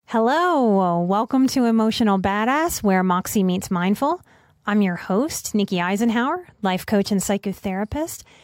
Hello, welcome to Emotional Badass, where Moxie meets Mindful. I'm your host, Nikki Eisenhauer, life coach and psychotherapist.